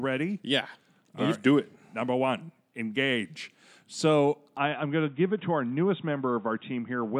ready? Yeah. Let's right. do it. Number one, engage. So, I, I'm going to give it to our newest member of our team here,